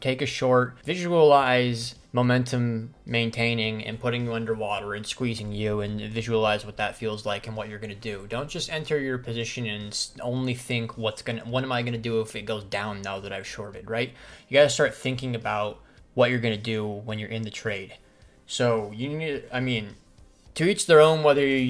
take a short, visualize momentum maintaining and putting you underwater and squeezing you and visualize what that feels like and what you're going to do. Don't just enter your position and only think what's going to, what am I going to do if it goes down now that I've shorted, right? You got to start thinking about what you're going to do when you're in the trade. So you need, I mean, to each their own whether you